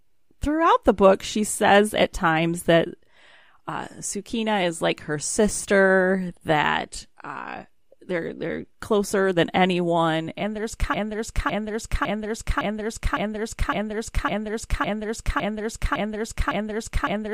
throughout the book, she says at times that uh, Sukeena is like her sister, that uh, they're they're closer than anyone, and there's kind